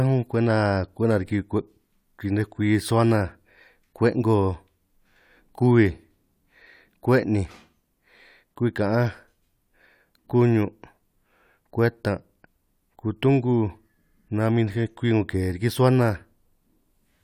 únj kwenta kwenta riki kwe' riki nej kwi suana, kwe'ngo, kuhuij, kwe'ninj, kwi ka'anj, kuñun', kuetan' kutungu, nan min ge' kwi 'ngo ke riki 'ngo suana.